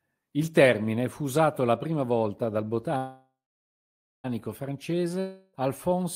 Il termine fu usato la prima volta dal botanico francese Alphonse